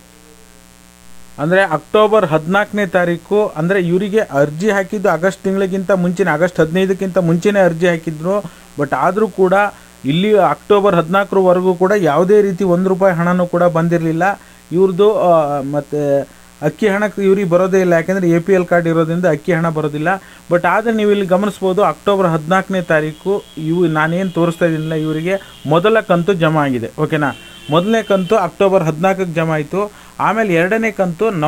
ಅಂದರೆ ಅಕ್ಟೋಬರ್ ಹದಿನಾಲ್ಕನೇ ತಾರೀಕು ಅಂದರೆ ಇವರಿಗೆ ಅರ್ಜಿ ಹಾಕಿದ್ದು ಆಗಸ್ಟ್ ತಿಂಗಳಿಗಿಂತ ಮುಂಚಿನ ಆಗಸ್ಟ್ ಹದಿನೈದಕ್ಕಿಂತ ಮುಂಚೆನೇ ಅರ್ಜಿ ಹಾಕಿದ್ರು ಬಟ್ ಆದರೂ ಕೂಡ ಇಲ್ಲಿ ಅಕ್ಟೋಬರ್ ಹದಿನಾಲ್ಕರವರೆಗೂ ಕೂಡ ಯಾವುದೇ ರೀತಿ ಒಂದು ರೂಪಾಯಿ ಹಣನೂ ಕೂಡ ಬಂದಿರಲಿಲ್ಲ ಇವ್ರದ್ದು ಮತ್ತು ಅಕ್ಕಿ ಹಣ ಇವ್ರಿಗೆ ಬರೋದೇ ಇಲ್ಲ ಯಾಕೆಂದರೆ ಎ ಪಿ ಎಲ್ ಕಾರ್ಡ್ ಇರೋದ್ರಿಂದ ಅಕ್ಕಿ ಹಣ ಬರೋದಿಲ್ಲ ಬಟ್ ಆದರೆ ನೀವು ಇಲ್ಲಿ ಗಮನಿಸ್ಬೋದು ಅಕ್ಟೋಬರ್ ಹದಿನಾಲ್ಕನೇ ತಾರೀಕು ಇವು ನಾನೇನು ತೋರಿಸ್ತಾ ಇದ್ದೀನಿಲ್ಲ ಇವರಿಗೆ ಮೊದಲ ಕಂತು ಜಮಾ ಆಗಿದೆ ಓಕೆನಾ ಮೊದಲನೇ ಕಂತು ಅಕ್ಟೋಬರ್ ಹದಿನಾಲ್ಕಕ್ಕೆ ಜಮಾ ಆಯಿತು ಆಮೇಲೆ ಎರಡನೇ ಕಂತು